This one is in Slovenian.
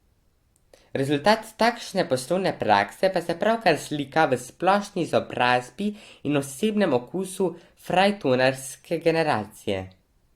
Rezultat takšne poslovne prakse pa se pravkar slika v splošni izobrazbi in osebnem okusu frajtonarske generacije.